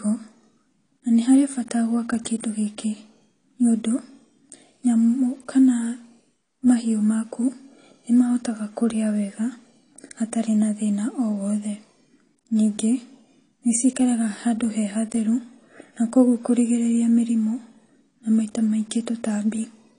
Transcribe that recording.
na nĩ harĩ bata gwaka kĩndũ gĩkĩ nĩũndũ nyamũ kana mahiũ maku nĩmahotaga kũrĩa wega hatarĩ na thĩna o wothe. Ningĩ, nĩcikaraga handũ he hatheru na kuoguo kũrigĩrĩria mĩrimũ na maita maingĩ tũtambi.